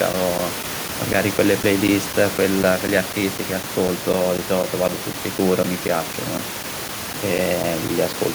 o magari quelle playlist, quel- quegli artisti che ascolto di solito vado sul sicuro, mi piacciono e li ascolto